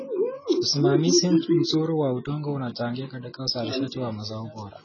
Usimamizi mzuri wa udongo unachangia katika uzalishaji wa mazao bora.